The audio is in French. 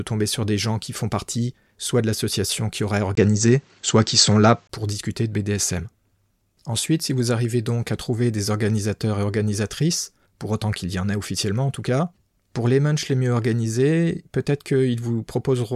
tomber sur des gens qui font partie soit de l'association qui aurait organisé, soit qui sont là pour discuter de BDSM. Ensuite, si vous arrivez donc à trouver des organisateurs et organisatrices, pour autant qu'il y en ait officiellement en tout cas, pour les munchs les mieux organisés, peut-être qu'ils vous proposeront